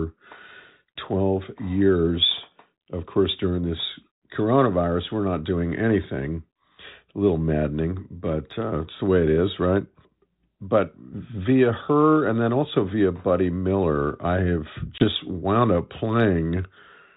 12 years. Of course, during this coronavirus, we're not doing anything. A little maddening, but uh, it's the way it is, right? but via her and then also via Buddy Miller, I have just wound up playing